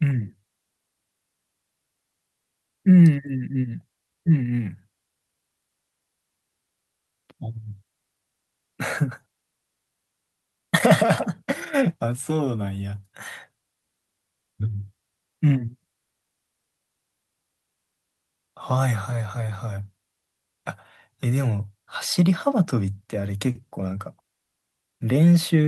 うん。うんうんうん。うんうん。あ あ、そうなんや。うんうん。はいはいはいはい。あ、え、でも、走り幅跳びってあれ結構なんか、練習、